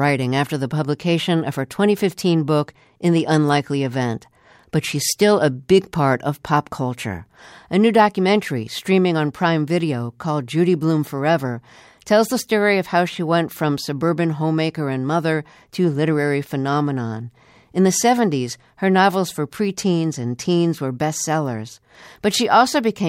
writing after the publication of her 2015 book, In the Unlikely Event, but she's still a big part of pop culture. A new documentary streaming on Prime Video called Judy Blume Forever tells the story of how she went from suburban homemaker and mother to literary phenomenon. In the 70s, her novels for preteens and teens were bestsellers, but she also became